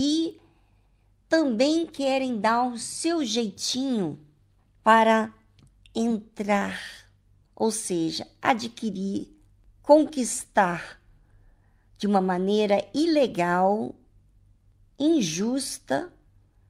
que também querem dar o seu jeitinho para entrar, ou seja, adquirir, conquistar de uma maneira ilegal, injusta,